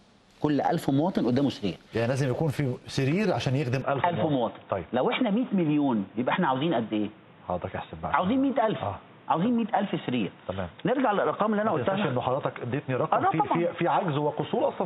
كل 1000 مواطن قدامه سرير يعني لازم يكون في سرير عشان يخدم 1000 1000 مواطن. مواطن طيب لو احنا 100 مليون يبقى احنا عاوزين قد ايه حضرتك احسب بقى عاوزين 100000 آه. عاوزين 100000 سرير تمام نرجع للارقام اللي انا قلتها ما انه حضرتك اديتني رقم في في في عجز وقصور اصلا